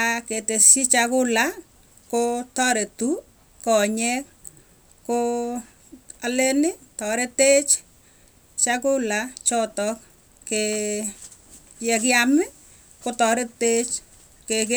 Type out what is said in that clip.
keteschi chakula koo taretu konyek. Koo aleni taretech chakula chatok kee yekiami kotaretech,